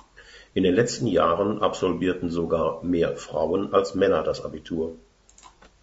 In den letzten Jahren absolvierten sogar mehr Frauen als Männer das Abitur.